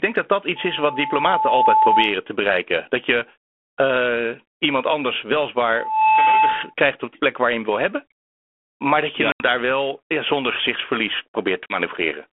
denk dat, dat iets is wat diplomaten altijd proberen te bereiken. Dat je eh, iemand anders weliswaar volledig krijgt op de plek waar je hem wil hebben. Maar dat je hem daar wel ja, zonder gezichtsverlies probeert te manoeuvreren.